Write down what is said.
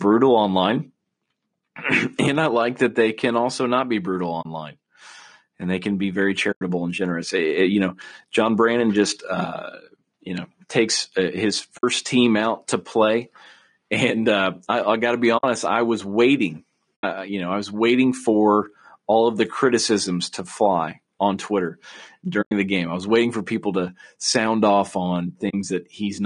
brutal online, and I like that they can also not be brutal online, and they can be very charitable and generous. It, eh, it, eh, you know, John Brandon just uh, you know takes uh, his first team out to play and uh, I, I got to be honest, I was waiting. Uh, uh, you know, I was waiting for all of the criticisms to fly on Twitter during the game. I was waiting for people to sound off on things that he's